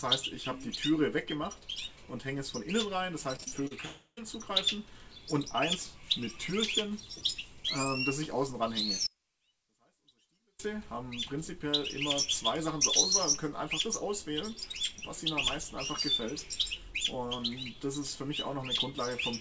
heißt, ich habe die Türe weggemacht und hänge es von innen rein. Das heißt, die Vögel können zugreifen. Und eins mit Türchen, ähm, das ich außen ranhänge. Stieglitze haben prinzipiell immer zwei Sachen zur Auswahl und können einfach das auswählen, was ihnen am meisten einfach gefällt. Und das ist für mich auch noch eine Grundlage vom